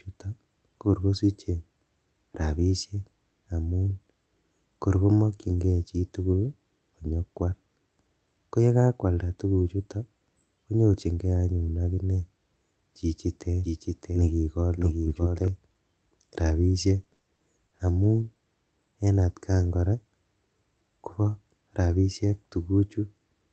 ko kor kosiche rabishek, amun kor komokchingee chitugul kor nyokwal, koye kakwalda tuguchuto konyorchingee anyun akinee chichitet nekikol tuguchutet rabishek, amun en atkan koraa kobo rabishek tuguchu